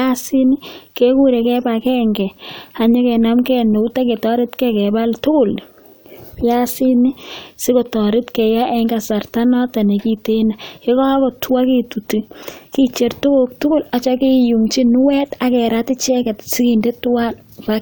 piasiik ketutosgee kechangeeee sigopit kecher